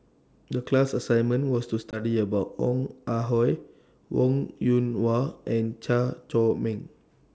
The class assignment was to study about Ong Ah Hoi Wong Yoon Wah and Chew Chor Meng